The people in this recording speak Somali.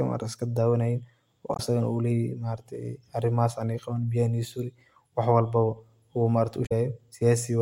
dawathayeen oo asaga yu leeyahay maargtahay arimahasi Aya neeqawani beeyaha waxa walbo oo sheegaya siyasi